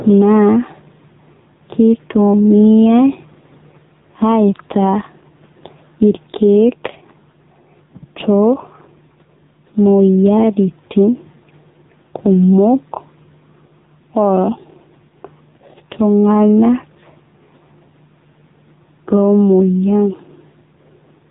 naa kitumiai aitaa irkeek toomoyiarin kumok oo iltung'ana lomoyia.